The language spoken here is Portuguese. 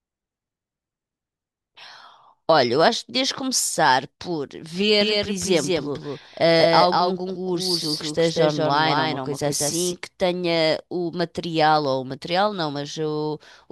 Olha, eu acho que deves começar por ver, por exemplo, eh, algum curso que esteja online ou uma coisa assim que tenha o material, ou o material não, mas o,